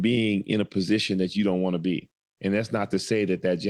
being in a position that you don't want to be. And that's not to say that that